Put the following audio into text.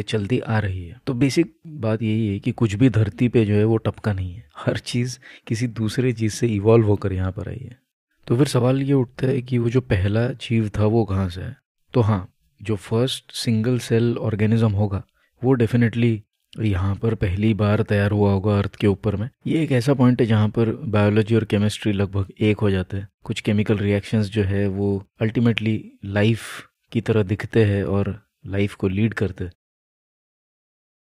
चलती आ रही है तो बेसिक बात यही है कि कुछ भी धरती पे जो है वो टपका नहीं है हर चीज़ किसी दूसरे चीज़ से इवॉल्व होकर यहाँ पर आई है तो फिर सवाल ये उठता है कि वो जो पहला जीव था वो कहाँ से है तो हाँ जो फर्स्ट सिंगल सेल ऑर्गेनिज्म होगा वो डेफिनेटली यहाँ पर पहली बार तैयार हुआ होगा अर्थ के ऊपर में ये एक ऐसा पॉइंट है जहाँ पर बायोलॉजी और केमिस्ट्री लगभग एक हो जाते हैं कुछ केमिकल रिएक्शंस जो है वो अल्टीमेटली लाइफ की तरह दिखते हैं और लाइफ को लीड करते हैं लेकिन खैर ये एक डिस्कशन